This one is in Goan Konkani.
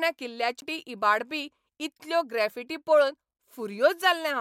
किल्ल्याच्यो वणटी इबाडपी इतल्यो ग्रॅफिटी पळोवन फुर्योझ जाल्लें हांव.